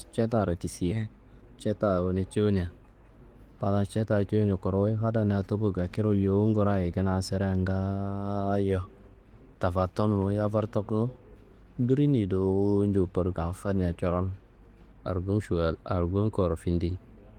cattaro kisiye, catta awone cawunea, halas catta cawunian kuru wuyi fadania tuku gakiro yowu ngorayi kina sirea ngaayo tafatano, wuyi habar takunu, dirini dowo njo koduka fannia coron. Arngun šuwal argun koro findi,